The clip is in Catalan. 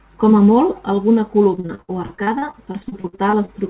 Com a molt alguna columna o arcada per suportar l'estructura